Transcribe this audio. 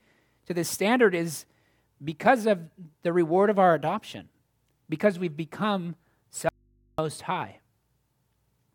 to this standard is because of the reward of our adoption, because we've become sons Most High.